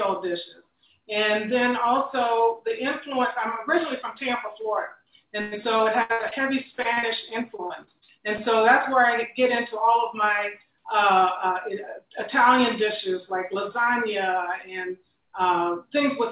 dishes. And then also the influence, I'm originally from Tampa, Florida. And so it has a heavy Spanish influence. And so that's where I get into all of my uh, uh, Italian dishes like lasagna and um, things with